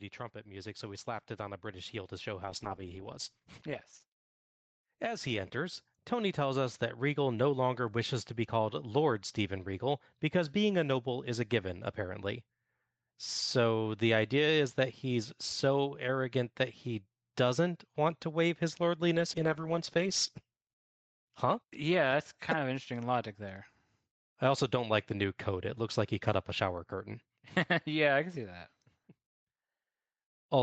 trumpet music, so we slapped it on a British heel to show how snobby he was. Yes. As he enters, Tony tells us that Regal no longer wishes to be called Lord Steven Regal because being a noble is a given, apparently. So the idea is that he's so arrogant that he doesn't want to wave his lordliness in everyone's face? Huh? Yeah, that's kind of interesting logic there. I also don't like the new coat. It looks like he cut up a shower curtain. yeah, I can see that.